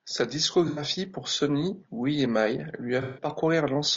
Sa discographie pour Sony ou Emi lui a parcourir l'ensemble